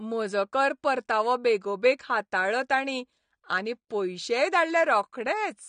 म्हजो कर परतावो बेगोबेग हाताळ्ळो ताणीं आनी पयशेय धाडले रोखडेच.